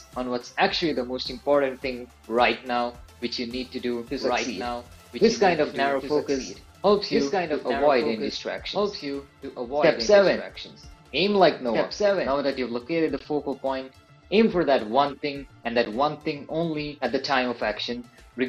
on what's actually the most important thing right now which you need to do to succeed. This kind of narrow focus helps you to avoid any distractions. Step 7. Aim like Noa. Now that you've located the focal point, aim for that one thing and that one thing only at the time of action,